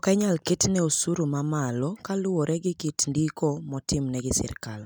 inyal ketne osuru mamalo kaluwore gi kit ndiko motimne gi sirkal.